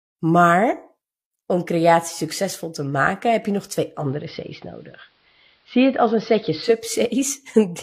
Maar om creatie succesvol te maken heb je nog twee andere C's nodig. Zie het als een setje sub-C's